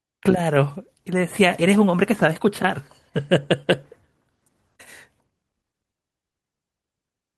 claro, y le decía, eres un hombre que sabe escuchar.